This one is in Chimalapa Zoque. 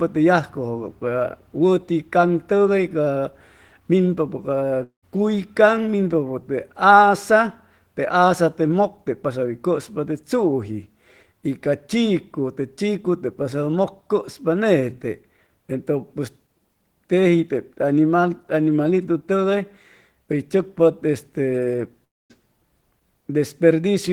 te yajcʉjʉ cap te wʉti caŋtʉgay ca minpapʉ ca cuycaŋ minpapʉ te aasa te aasa te mʉk tep pasadu hʉy cʉspa te tzuji y ca chicu te chicu tep pasadu mʉk cʉspa nete entʉ pues teji tep te animal animalitutʉgay hʉy chʉcpa te este desperdiciu